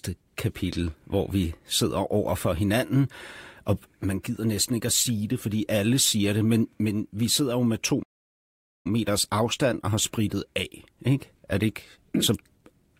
kapitel, hvor vi sidder over for hinanden, og man gider næsten ikke at sige det, fordi alle siger det, men, men vi sidder jo med to meters afstand og har spritet af, ikke? Er det ikke? Så,